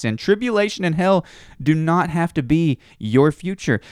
sin. Tribulation and hell do not have to be your future.